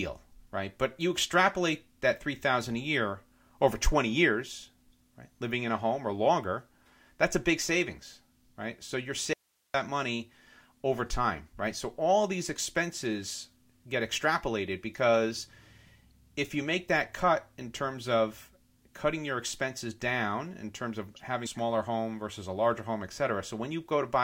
deal, right? But you extrapolate that three thousand a year over twenty years, right? Living in a home or longer, that's a big savings, right? So you're saving that money over time, right? So all these expenses get extrapolated because if you make that cut in terms of cutting your expenses down in terms of having smaller home versus a larger home, etc. So when you go to buy